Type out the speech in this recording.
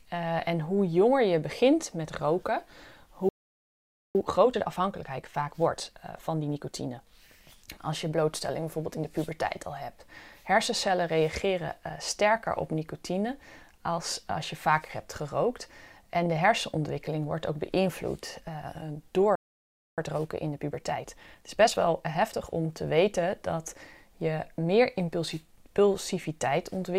Eh, en hoe jonger je begint met roken, hoe groter de afhankelijkheid vaak wordt van die nicotine. Als je blootstelling bijvoorbeeld in de puberteit al hebt hersencellen reageren eh, sterker op nicotine als als je vaker hebt gerookt. En de hersenontwikkeling wordt ook beïnvloed eh, door het roken in de puberteit. Het is best wel eh, heftig om te weten dat je meer impulsiviteit